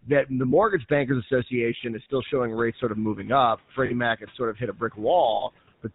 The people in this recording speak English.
that the Mortgage Bankers Association is still showing rates sort of moving up. Freddie Mac had sort of hit a brick wall, but